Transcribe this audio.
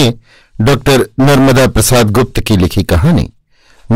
doctor Narmada Prasad गुप्त की लिखी कहानी